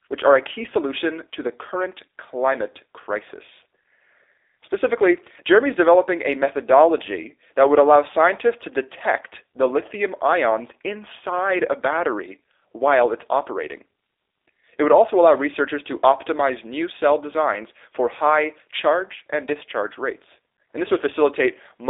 which are a key solution to the current climate crisis. Specifically, Jeremy's developing a methodology that would allow scientists to detect the lithium ions inside a battery while it's operating. It would also allow researchers to optimize new cell designs for high charge and discharge rates. And this would facilitate